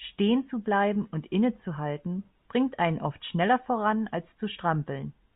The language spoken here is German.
Stehen zu bleiben und innezuhalten bringt einen oft schneller voran, als zu strampeln.